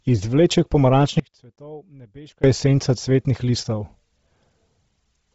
Izvleček pomarančnih esenca cvetnih listov.